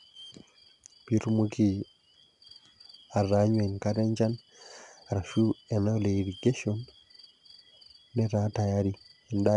pee itumoki ataanyu enkata encha arashu ena e irrigation metaa tayari. edaa